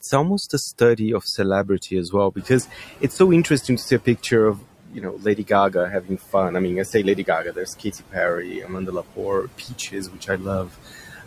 it's almost a study of celebrity as well, because it's so interesting to see a picture of, you know, Lady Gaga having fun. I mean, I say Lady Gaga, there's Katy Perry, Amanda Lepore, Peaches, which I love.